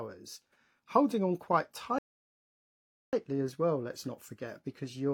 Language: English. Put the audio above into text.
hours, holding on quite tightly as well, let's not forget, because